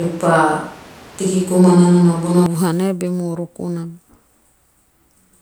pa teki komana nana bona vuha nae be moroko nana.